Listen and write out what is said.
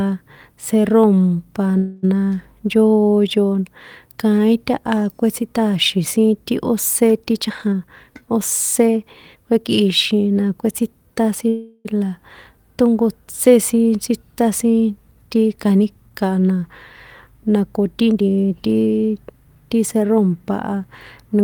seròmpa̱ na yóyo kaín táha kuétsíṭáxi̱n sin ti ósé ti chájan ósé kuékꞌixin na kuétsíṭán sin la, ṭónkotsé sin, tsíṭán sin, ti canica na, na ko ti ntiii, tiiii ti serrómpa̱ a,